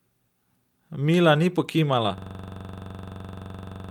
Mila ni pokimala,